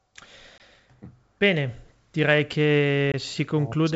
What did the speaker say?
Bene, direi che si conclude